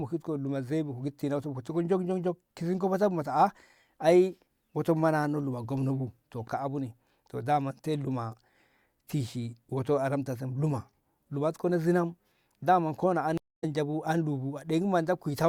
mokit ko luma zai bu ka tika jug jug jug kizi ko fata bu mata ah ai wo'oto manano luma gomno bu to shine to daman te luma tishi a ramte luma na ka watko yo zina daman ko na an manja bu dai ko an lu bu ɗoi ki manda ki kuita